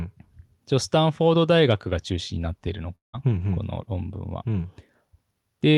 うん、スタンフォード大学が中心になっているのな、うんうん、この論文は、うん。で、